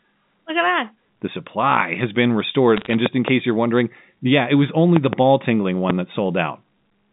look at that. The supply has been restored. And just in case you're wondering, yeah, it was only the ball tingling one that sold out.